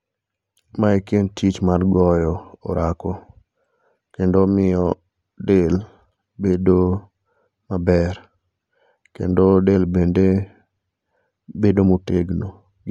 maeki en tich mar goyo orako kendo miyo del bedo maber kendo del bende bedo motegno